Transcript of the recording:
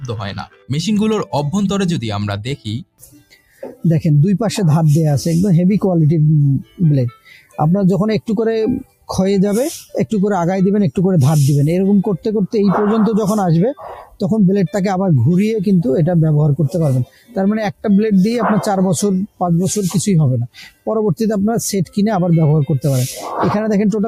হয় না মেশিনগুলোর অভ্যন্তরে যদি আমরা দেখি দেখেন দুই পাশে ধাপ দেওয়া আছে একদম হেভি কোয়ালিটির ব্লেড আপনার যখন একটু করে ক্ষয়ে যাবে একটু করে আগায় দিবেন একটু করে ধার দিবেন এরকম করতে করতে এই পর্যন্ত যখন আসবে তখন ব্লেডটাকে আবার ঘুরিয়ে কিন্তু এটা ব্যবহার করতে পারবেন তার মানে একটা ব্লেড দিয়ে আপনার চার বছর পাঁচ বছর কিছুই হবে না পরবর্তীতে আপনারা সেট কিনে আবার ব্যবহার করতে পারেন এখানে দেখেন টোটাল